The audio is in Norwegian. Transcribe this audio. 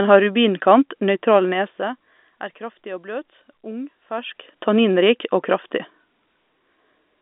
den har rubinkant, nøytral nese, er kraftig og bløt, ung fersk, tanninrik og kraftig.